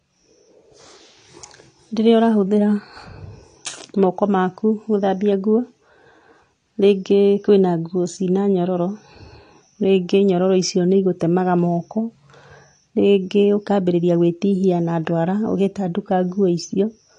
Rĩrĩa ũrahũthĩra moko maku gũthambia nguo, rĩngĩ kwĩna nguo ciĩna nyororo rĩngĩ nyororo icio nĩ igũtemaga moko, rĩngĩ ũkanjĩrĩria gwĩtihia na ndwara ũgĩtanduka nguo icio,